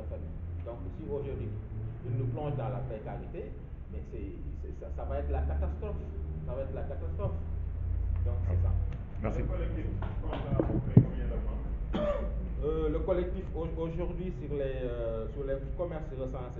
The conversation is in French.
famille. Donc si aujourd'hui, ils nous plongent dans la précarité, mais ça, ça, va être la catastrophe. Ça va être la catastrophe. Donc c'est ça. Merci. le collectif euh, aujourd'hui sur les, euh, sur les commerces recensés,